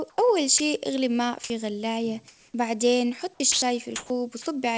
أول شيء إغلي ماء في غلاية، بعدين حطي الشاي في الكوب وصبي